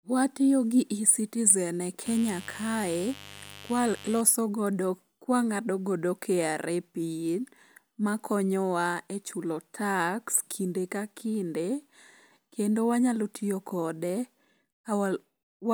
Watiyo gi eCitizen e Kenya kae kwang'ado godo KRA pin makonyowa e chulo tax kinde ka kinde, kendo wanyalo tiyo kode ka